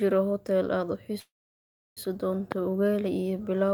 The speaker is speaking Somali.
jiro hotel aad u xiisi doonto ugali iyo pilau